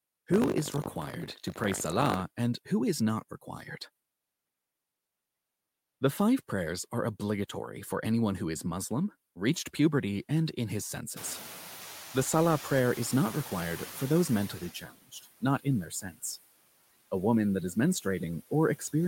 Who is required to pray Salah and who is not required? The five prayers are obligatory for anyone who is Muslim, reached puberty, and in his senses. The Salah prayer is not required for those mentally challenged, not in their sense. A woman that is menstruating or experiencing